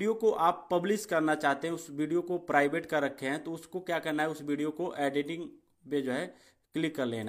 video को आप publish करना चाहते हैं उस वीडियो को प्राइवेट कर रखे हैं तो उसको क्या करना है उस वीडियो को एडिटिंग पे जो है क्लिक कर लेना